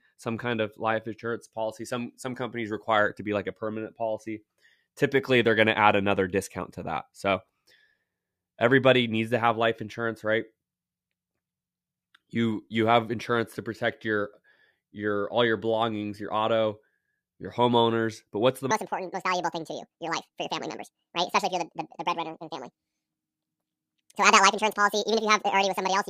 some kind of life insurance policy, some, some companies require it to be like a permanent policy typically they're going to add another discount to that. So everybody needs to have life insurance, right? You you have insurance to protect your your all your belongings, your auto, your homeowners, but what's the most important, most valuable thing to you? Your life for your family members, right? Especially if you're the the, the breadwinner in the family. So add that life insurance policy. Even if you have eh, already with somebody else, you